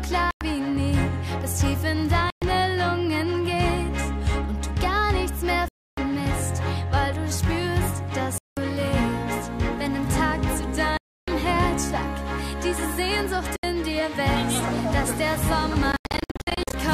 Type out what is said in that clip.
klar wie nie, dass tief in deine Lungen geht und du gar nichts mehr vermisst, weil du spürst, dass lebst. Wenn im Tag zu deinem Herzschlag diese Sehnsucht in dir wächst, dass der Sommer endlich